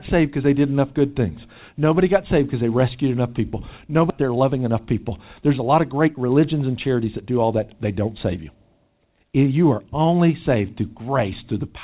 saved because they did enough good things. Nobody got saved because they rescued enough people. Nobody out there loving enough people. There's a lot of great religions and charities that do all that. They don't save you. You are only saved through grace, through the power